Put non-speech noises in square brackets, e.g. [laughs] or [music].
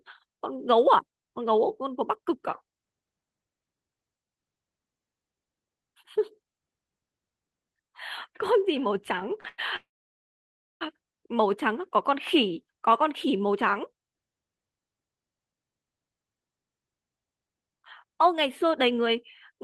con gấu à? Con gấu con của Bắc Cực à? [laughs] Con gì màu trắng? Màu trắng á, có con khỉ, có con khỉ màu trắng. Ô ngày xưa đầy người,